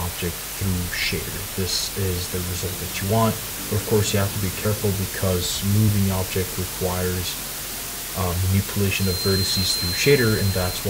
object through shader. This is the result that you want, but of course you have to be careful because moving object requires uh, manipulation of vertices through shader and that's